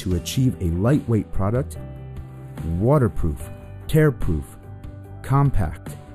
to achieve a lightweight product, waterproof, tearproof, compact.